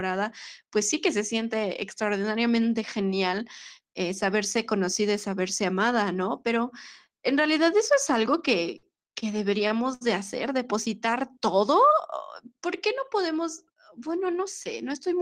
enamorada, pues sí que se siente extraordinariamente genial eh, saberse conocida, saberse amada, ¿no? Pero en realidad eso es algo que, que deberíamos de hacer, depositar todo. ¿Por qué no podemos bueno, no sé, no estoy